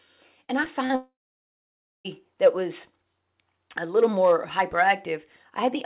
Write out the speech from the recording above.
And I finally that was a little more hyperactive, I had the